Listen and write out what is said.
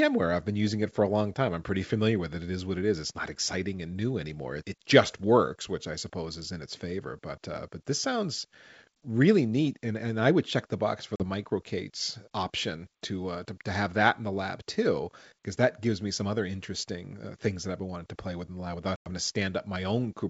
VMware. I've been using it for a long time. I'm pretty familiar with it. It is what it is. It's not exciting and new anymore. It just works, which I suppose is in its favor. But uh, but this sounds really neat, and and I would check the box for MicroK8s option to uh, to, to have that in the lab too, because that gives me some other interesting uh, things that I've been wanting to play with in the lab without having to stand up my own